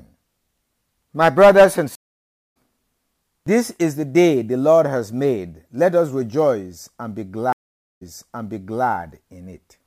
My brothers and this is the day the Lord has made. Let us rejoice and be glad in it.